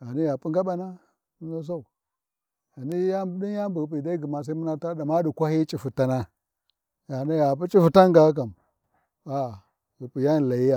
ghani a P’i ngaɓana mun sau, ghani gma ɗin yani bu ghi P’ayu Sai mun Sau, Amma gma ɗin yani bu ghi P’aui Sai mun Sau, amma gma ɗi kwahyi cifitana, ghani gha P’u dai cifitan kani ah-ghi P’i yan ghi layya